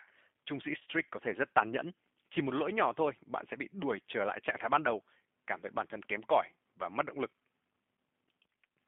trung sĩ Strick có thể rất tàn nhẫn. Chỉ một lỗi nhỏ thôi, bạn sẽ bị đuổi trở lại trạng thái ban đầu, cảm thấy bản thân kém cỏi và mất động lực.